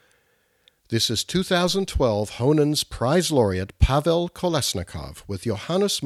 This is 2012 Honens Prize Laureate Pavel Kolesnikov with Johannes